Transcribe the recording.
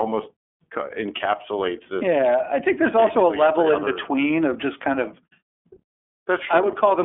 almost encapsulates this. Yeah, I think there's also a level in between of just kind of that's true. I would call them